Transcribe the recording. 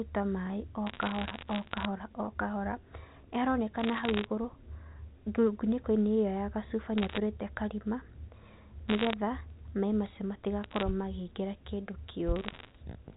maĩ okahora okahora okahora. ĩyo ĩronekana hau igũrũ nguniko-inĩ ĩyo ya gacuba nĩ atũrĩte karima nĩgetha maĩ macio matigakorwo makĩingĩra kĩndũ kĩũru.